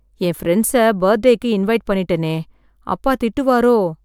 என் பிரண்ட்ஸை பர்த்டேக்கு இன்வைட் பண்ணிட்டனே, அப்பா திட்டுவாரோ?